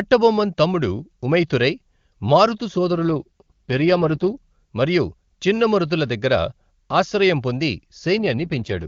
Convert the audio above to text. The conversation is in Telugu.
కట్టబొమ్మన్ తమ్ముడు ఊమైతురై, మారుతు సోదరులు పెరియ మరుతు మరియు చిన్న మరుతుల దగ్గర ఆశ్రయం పొంది సైన్యాన్ని పెంచాడు.